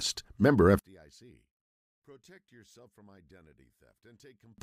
Trust, member FDIC. Protect yourself from identity theft and take complete